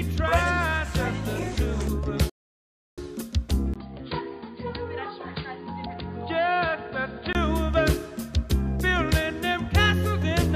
try.